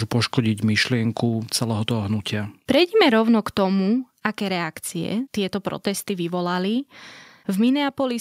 poškodiť myšlienku celého toho hnutia. Prejdime rovno k tomu, aké reakcie tieto protesty vyvolali. V Minneapolise,